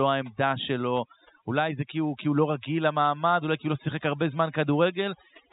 לא העמדה שלו, אולי זה כי הוא, כי הוא לא רגיל למעמד, אולי כי הוא לא שיחק הרבה זמן כדורגל,